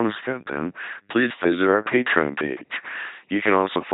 content, please visit our Patreon page. You can also follow